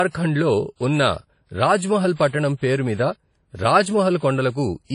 జార్ఖండ్లో ఉన్న రాజ్మహల్ పట్టణం పేరు మీద రాజ్మహల్ కొండలకు